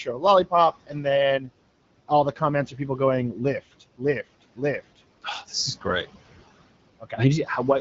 of a lollipop, and then all the comments are people going lift, lift, lift. Oh, this is great. Okay. I mean, wait,